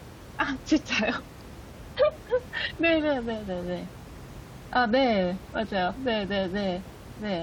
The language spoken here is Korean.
아, 진짜요? 네네네네네. 아, 네, 맞아요. 네, 네, 네, 네,